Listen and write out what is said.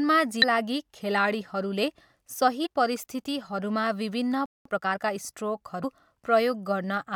लागि, खेलाडीहरूले सही परिस्थितिहरूमा विभिन्न प्रकारका स्ट्रोकहरू प्रयोग गर्न